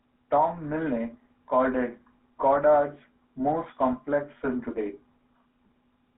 Tom Milne called it Godard's "most complex film to date.